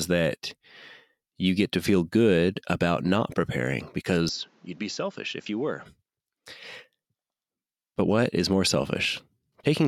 that you get to feel good about not preparing because you'd be selfish if you were. But what is more selfish? Taking